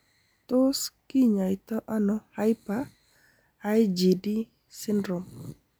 Tos kinyaita ono hyper IgD syndrome?